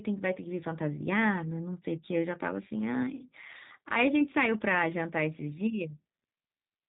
tem, que- vai ter que vir fantasiada, não sei o que. Eu já tava assim, ai. Aí a gente saiu pra jantar esses dias.